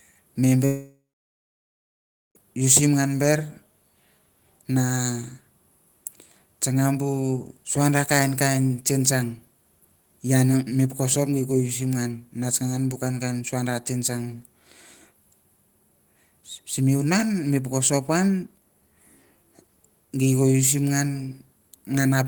me usim ngan buir bu changa bu sunda kainkain chinchang yan mi poko soap yam mi poko soap mi mu yang mi poko soap ge kousim ngan bu